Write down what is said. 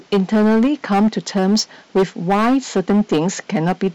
internally come to terms with why certain things cannot be